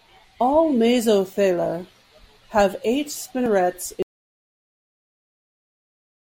All Mesothelae have eight spinnerets in